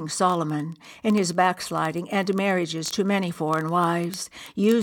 Solomon, in his backsliding and marriages to many foreign wives, used